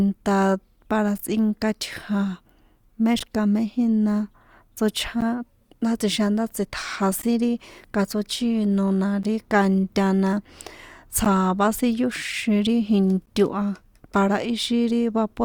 Xrinta a para tsꞌinka tja̱ mé xi̱kaha mé jína tsochján ndá tsixian ndá tsitja sin ri kachrochino na ri kantana tsja̱váxin sin yóxin ri into a para ixi ri vapor